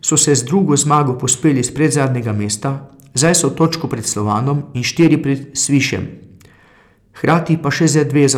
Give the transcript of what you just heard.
so se z drugo zmago povzpeli s predzadnjega mesta, zdaj so točko pred Slovanom in štiri pred Svišem, hkrati pa še za dve